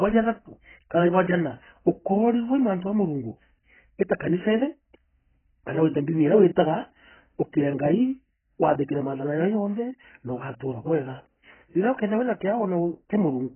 Bwa jathatu, kana i bwa jana, ukoorirua i mantu ja Murungu, ita kanisene, kana wite ndini iria wiitaga, ukire Ngai, waathikire maathana jawe jonthe na ugatura bwega. Riria ukethirwa wina kiao kia Murungu,